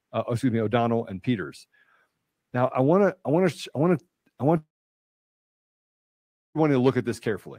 uh, oh, excuse me, O'Donnell, and Peters. Now, I want to, I want to, I want to, I want everyone to look at this carefully.